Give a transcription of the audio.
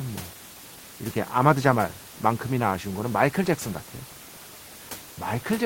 뭐 이렇게 아마드 자말만큼이나 아쉬운 거는 마이클 잭슨 같아요. 마이클